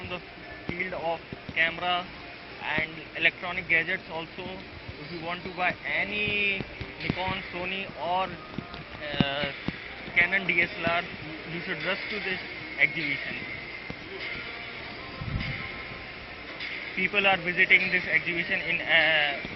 the field of camera and electronic gadgets also. If you want to buy any Nikon, Sony or uh, Canon DSLR, you should rush to this exhibition. People are visiting this exhibition in a uh,